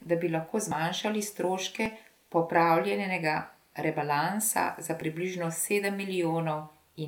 da bi lahko zmanjšali stroške popravljenega rebalansa za približno sedem milijonov